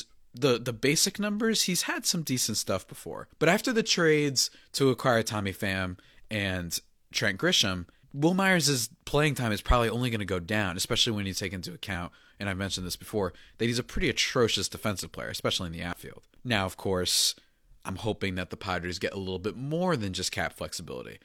the the basic numbers, he's had some decent stuff before. But after the trades to acquire Tommy Pham and Trent Grisham, Wil Myers' playing time is probably only going to go down, especially when you take into account, and I've mentioned this before, that he's a pretty atrocious defensive player, especially in the outfield. Now, of course, I'm hoping that the Padres get a little bit more than just cap flexibility.